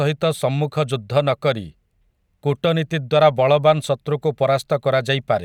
ସହିତ ସମ୍ମୁଖ ଯୁଦ୍ଧ ନକରି କୂଟନୀତି ଦ୍ୱାରା ବଳବାନ୍ ଶତୃକୁ ପରାସ୍ତ କରାଯାଇପାରେ ।